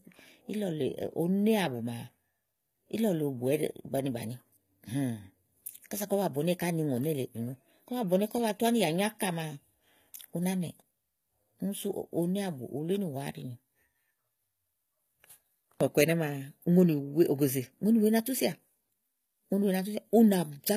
ílɔ lèe oné àbù maa ílɔ lèe òbú ɛɖí beni bàni. kása kɔ̀ ba bòoné ká ni uŋo nélèe ù nyo. kɔ̀ ba bòo né kɔ̀ ba tu ánìyà nyo ákà maa ú ná nɛ̀ɛ úni sú oné ábù ulu ínìwà ɛɖi sú ɔ̀kpɛ̀ ɛnɛ̀ maa ùŋonì wèe ògòzè ùŋonì wèe na túsià ú nà zá